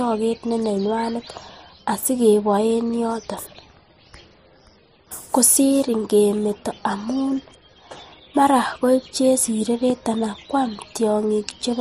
choget ne nenywanet asikeboe en yoto, kosir ngemeto amun mara koib chesireret anan koma tiong'ik chebo